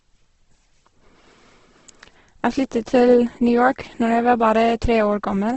Jeg flyttet til New York når jeg var bare tre år gammel.